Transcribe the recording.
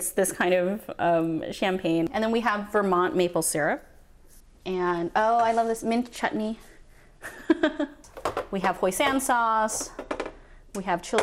this kind of um, champagne. And then we have Vermont maple syrup. And oh, I love this mint chutney. we have hoisin sauce. We have chili